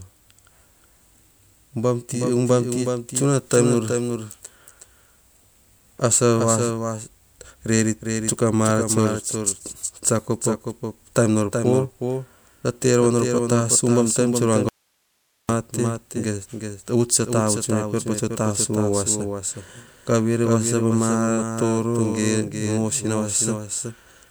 habam ti tetenem tsan nain sok rova. Kas tsa vavau ovoi pa nan nao. Pa tsa tavasata kas me tsa tsoe vanatane. Ka me-ene hubam ti tokita nata nor anan tetenom. Tsan nao en mosina ka pino kas tsa vavuts sasanema pean tsa vatao sasama asana. Kan tavuts sasaima pa ar nan kes vots nom pesparati tovovots nama en vanu e kas. Pa tsor vets ekas ka tsoe er. Vatamape kas vei to tsutsuk namma ge mai nama panan va esiso nom. Tsa nanahema pa tsa vots pamia vanu. Teno habam kas po hubam ti voro vakokoto. Tsa vets pip